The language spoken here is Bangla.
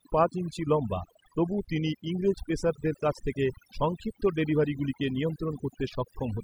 পাঁচ ইঞ্চি লম্বা, তবুও তিনি ইংরেজ পেসারদের কাছ থেকে সংক্ষিপ্ত ডেলিভারিগুলিকে নিয়ন্ত্রণ করতে সক্ষম